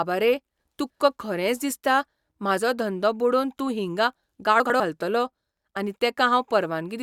बाब रे, तुका खरेंच दिसता, म्हाजो धंदो बुडोवन तूं हिंगा गाडो घालतलो, आनी तेका हांव परवानगी